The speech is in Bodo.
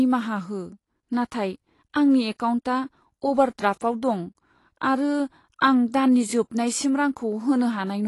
निमाहा हो, नाथाय आंनि एकाउन्टआ अभारड्राफ्टआव दं आरो आं दाननि जोबनायसिम रांखौ होनो हानाय